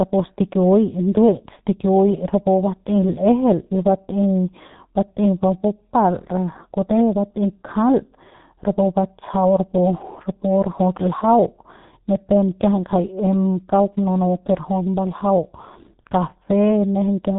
rapu stikiui nduet stikiui rapu batei l'ejel y batei batei rapu bupal re kute batei kjal rapu batsjau rapu rajuik ljau ni pep kiajai ngjai em kauk nunu ke rajuik mbaljau café nejeiñ kiajai